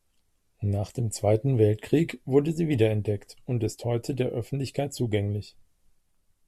Nach dem Zweiten Weltkrieg wurde sie wiederentdeckt und ist heute der Öffentlichkeit zugänglich.